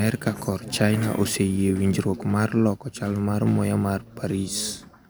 Amerka kor China oseyie winjruok mar loko chal mar muya mar Paris